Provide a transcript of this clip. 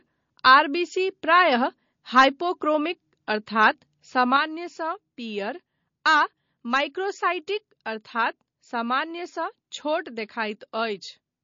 RBC प्रायः hypochromic अर्थात सामान्यसँ पीयर आ माइक्रोसाइटिक अर्थात सामान्यसँ छोट देखाइत अछि।